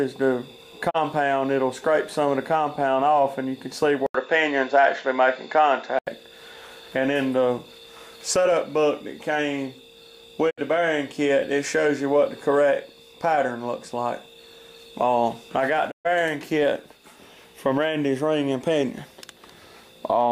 the compound it'll scrape some of the compound off and you can see where the pinion's actually making contact and in the setup book that came with the bearing kit it shows you what the correct pattern looks like um, I got bearing kit from Randy's Ring and Pinion um,